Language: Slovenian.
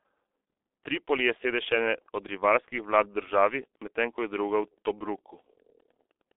Tripoli je sedež ene od rivalskih vlad v državi, medtem ko je druga v Tobruku.